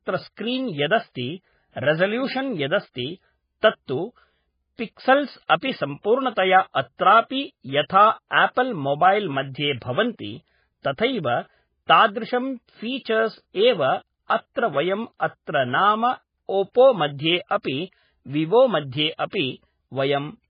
तत्र स्क्रीन् यदस्ति रेसोल्यूशन् यदस्ति तत्तु पिक्सल्स् अपि सम्पूर्णतया अत्रापि यथा आपल् मोबैल् मध्ये भवन्ति तथैव तादृशं फीछर्स् एव अत्र वयम् अत्र नाम ओप्पो मध्ये अपि विवो मध्ये अपि वयं